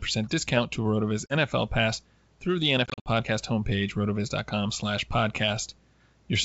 10% discount to RotoViz NFL Pass through the NFL podcast homepage, rotoviz.com slash podcast. Your